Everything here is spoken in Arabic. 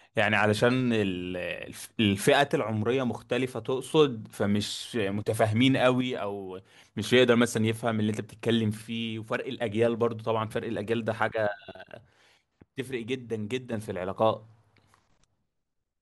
يعني علشان ال- الف- الفئات العمرية مختلفة تقصد فمش متفاهمين قوي او مش يقدر مثلا يفهم اللي انت بتتكلم فيه وفرق الاجيال برضو طبعا فرق الاجيال ده حاجة بتفرق جدا جدا في العلاقات